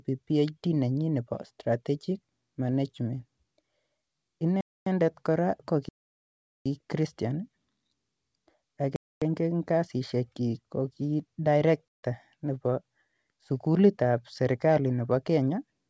BHD nenyin nebo Strategic Management. Inendet kora ko ki christian agenge eng kasisiekyik ko ki Direkta eng sugulitab sergali nebo Kenya.